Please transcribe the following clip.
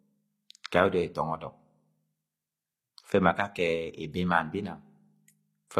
gaye odo ẹjọngọ ọdọk. Fẹ mọ akake-e ebemann binang, fẹ